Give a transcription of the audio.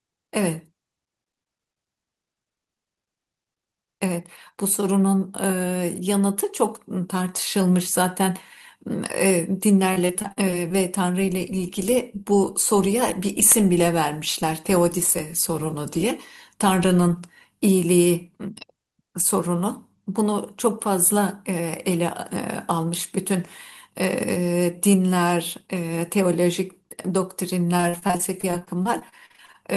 Evet, evet. Bu sorunun e, yanıtı çok tartışılmış zaten. Hmm, E, dinlerle ta- e, ve Tanrı ile ilgili bu soruya bir isim bile vermişler. Teodise sorunu diye. Tanrı'nın iyiliği sorunu. Bunu çok fazla e, ele e, almış bütün e, dinler, e, teolojik doktrinler, felsefi akımlar.